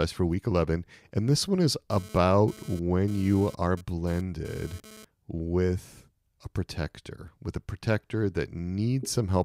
for week 11, and this one is about when you are blended with a protector, with a protector that needs some help